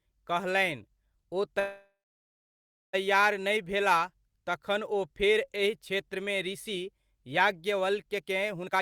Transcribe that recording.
कहलनि ओ तैआर नहि भेलाह तखन ओ फेर एहि क्षेत्रमे ऋषि याज्ञवल्क्यकेँ हुनका